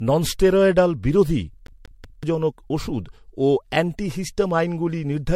nonsteroidal বিরোধী প্রদাহজনক ওষুধ ও অ্যান্টিহিস্টামাইনগুলি নির্ধারিত